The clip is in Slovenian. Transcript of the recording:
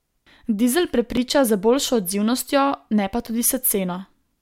Dizel prepriča z boljšo odzivnostjo, ne pa tudi s ceno.